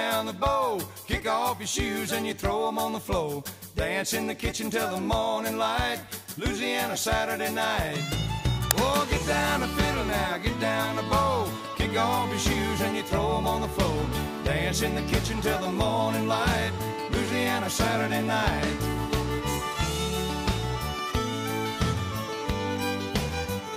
down the bow. Kick off your shoes and you throw them on the floor. Dance in the kitchen till the morning light, Louisiana Saturday night. tag off your shoes and you throw them on the floor. Dance in the kitchen till the morning light, usually on a Saturday night.